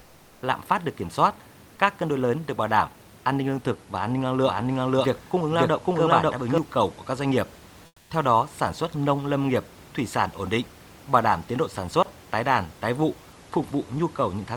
lạm phát được kiểm soát, các cân đối lớn được bảo đảm, an ninh lương thực và an ninh năng lượng, việc cung ứng lao động cơ bản đáp ứng nhu cầu của các doanh nghiệp. Theo đó, sản xuất nông lâm nghiệp, thủy sản ổn định, bảo đảm tiến độ sản xuất, tái đàn, tái vụ, phục vụ nhu cầu những tháng